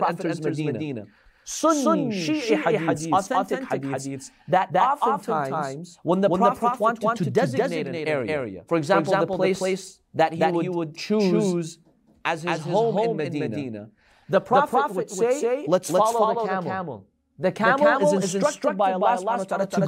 Prophet enters Medina. Sunni, Shi'i hadiths, authentic hadiths, that oftentimes when the Prophet wanted to designate an area, for example, the place that he would choose as his home in Medina, the Prophet would say, Let's follow the camel. The camel is instructed by Allah subhanahu wa ta'ala